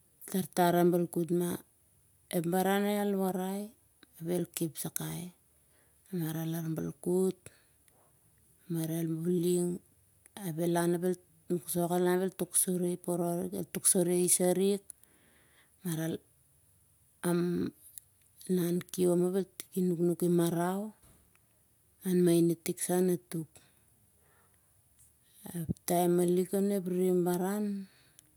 Tartar abal kut mah. Ep baran nah ial warai ap el kep sakai. maral abalkut maral inan kiom tikin nuknukin marau, an main itik sah a natuk. Ep taem malik on ep rere